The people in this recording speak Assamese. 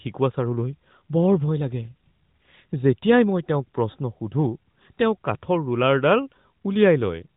শিকোৱা ছাৰলৈ বৰ ভয় লাগে। যেতিয়াই মই তেওঁক প্ৰশ্ন সোধোঁ, তেওঁ কাঠৰ ৰুলাৰডাল উলিয়াই লয়।